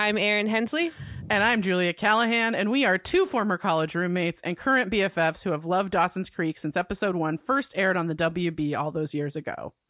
I'm Erin Hensley. And I'm Julia Callahan, and we are two former college roommates and current BFFs who have loved Dawson's Creek since episode one first aired on the WB all those years ago.